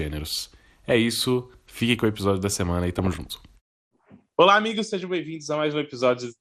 gêneros. É isso, fique com o episódio da semana e tamo junto. Olá, amigos, sejam bem-vindos a mais um episódio do